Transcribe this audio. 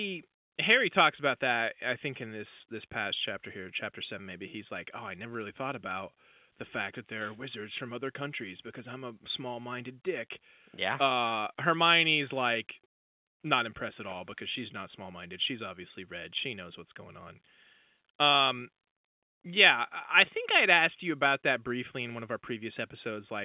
Harry talks about that I think in this this past chapter here, chapter 7 maybe. He's like, "Oh, I never really thought about the fact that there are wizards from other countries because I'm a small-minded dick." Yeah. Uh Hermione's like not impressed at all because she's not small-minded. She's obviously read. She knows what's going on. Um yeah, I think I had asked you about that briefly in one of our previous episodes. Like,